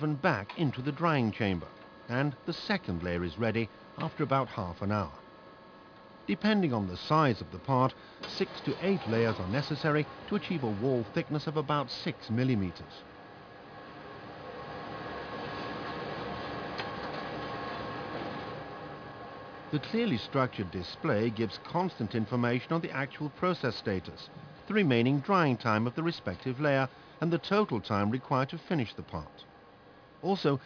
back into the drying chamber and the second layer is ready after about half an hour. Depending on the size of the part, six to eight layers are necessary to achieve a wall thickness of about six millimeters. The clearly structured display gives constant information on the actual process status, the remaining drying time of the respective layer and the total time required to finish the part. Also,